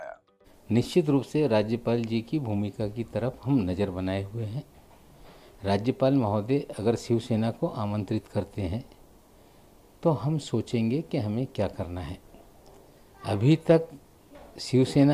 निश्चित रूप से राज्यपाल जी की भूमिका की तरफ हम नज़र बनाए हुए हैं राज्यपाल महोदय अगर शिवसेना को आमंत्रित करते हैं तो हम सोचेंगे कि हमें क्या करना है अभी तक शिवसेना